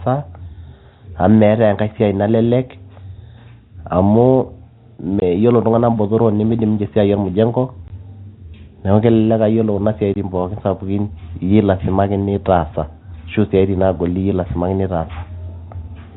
amu meetay enkay siai nalelek amu yiolo iltung'anak botoro nimidim ninche esiai ormjengo neeku kelelek aa yiolo kuna siatin pookin sapukin iyie ilasimakini taasa ashu isiatin naagoli iyie ilasimakini taasa.